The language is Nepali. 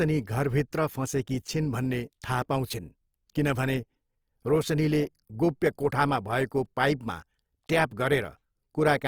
घरभित्र फँसेकी छिन् भन्ने थाहा पाउँछिन् किनभने रोसनीले गोप्य कोठामा भएको पाइपमा ट्याप गरेर कुराकानी